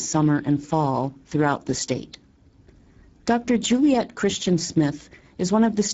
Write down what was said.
summer and fall throughout the state. Dr. Juliet Christian Smith is one of the